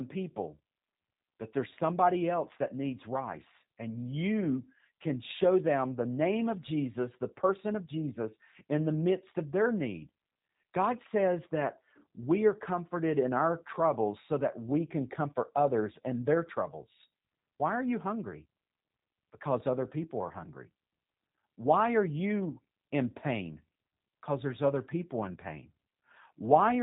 people, but there's somebody else that needs rice, and you can show them the name of Jesus, the person of Jesus in the midst of their need. God says that we are comforted in our troubles so that we can comfort others in their troubles. Why are you hungry? Because other people are hungry. Why are you in pain? Because there's other people in pain. Why